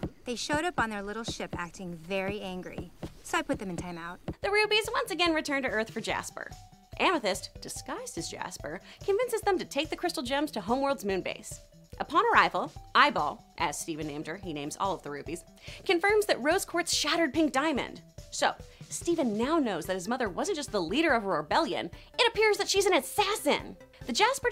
They showed up on their little ship acting very angry, so I put them in timeout. The rubies once again return to Earth for Jasper. Amethyst, disguised as Jasper, convinces them to take the crystal gems to Homeworld's moon base. Upon arrival, Eyeball, as Steven named her, he names all of the rubies, confirms that Rose Quartz shattered Pink Diamond. So, Steven now knows that his mother wasn't just the leader of a rebellion, it appears that she's an assassin! The Jasper